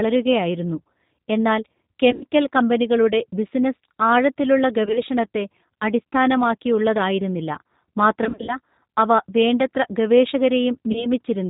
വളരുകയായിരുന്നു. എന്നാൽ കെമിക്കൽ കമ്പനികളുടെ ബിസിനസ്സ് ആഴത്തിലുള്ള ഗവേഷണത്തെ അടിസ്ഥാനമാക്കിയുള്ളതായിരുന്നില്ല, മാത്രമല്ല അവ വേണ്ടത്ര ഗവേഷകരെയും നിയമിച്ചിരുന്നില്ല.